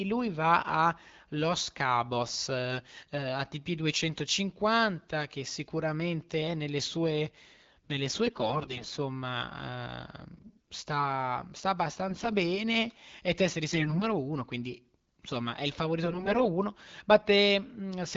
lui va a Los Cabos, eh, eh ATP 250 che sicuramente è nelle sue, nelle sue corde, insomma. Eh, sta, sta abbastanza bene, è testa di serie numero 1, quindi insomma è il favorito numero 1, batte mh, mm,